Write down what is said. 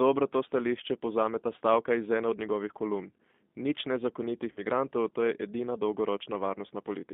dobro to stališče povzameta stavka iz ene od njegovih kolumn: "Nič nezakonitih migrantov, to je edina dolgoročna varnostna politika.